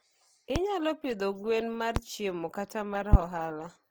Inyalo pidho gwen mar chiemo kata mar ohala.